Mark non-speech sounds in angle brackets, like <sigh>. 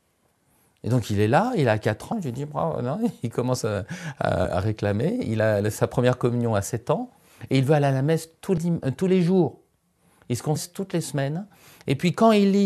Et donc il est là, il a 4 ans, je lui dis, <laughs> il commence à, réclamer, il a sa première communion à 7 ans, et il veut aller à la messe euh, tous les, jours. Il se confesse toutes les semaines. Et puis quand il lit